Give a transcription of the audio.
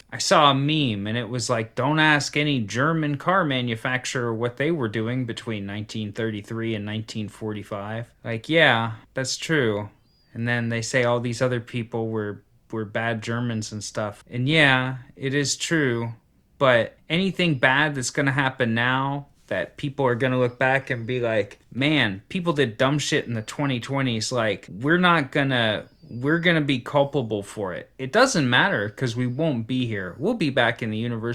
I saw a meme and it was like, don't ask any German car manufacturer what they were doing between 1933 and 1945. Like, yeah, that's true. And then they say all these other people were were bad Germans and stuff. And yeah, it is true but anything bad that's going to happen now that people are going to look back and be like, man, people did dumb shit in the 2020s. Like, we're not going to we're going to be culpable for it. It doesn't matter because we won't be here. We'll be back in the universal